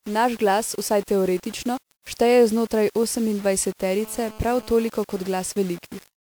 Naš glas, vsaj teoretično, šteje znotraj osemindvajseterice prav toliko kot glas velikih.